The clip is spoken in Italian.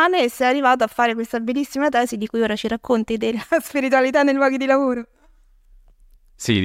umane e sei arrivata a fare questa bellissima tesi di cui ora ci racconti della spiritualità nei luoghi di lavoro. Sì, di